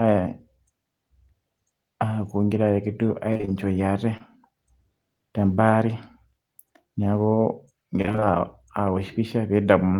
aapuo ake duo egira ake duo ae enjoy ate.te bahari neeku egira aosh pisha pee edamu,